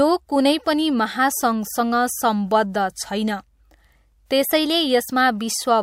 यो कुनै पनि महासङ्घसँग सम्बद्ध छैन, त्यसैले यसमा